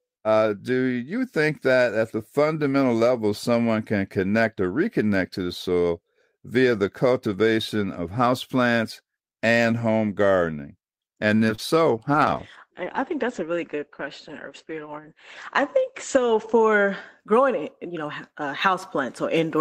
Uh, do you think that at the fundamental level, someone can connect or reconnect to the soil via the cultivation of houseplants and home gardening? And if so, how? I think that's a really good question, Herb Spirit Orin. I think so for growing, you know, uh, house plants or indoor